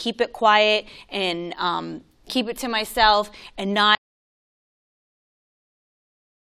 keep it quiet and um, keep it to myself and not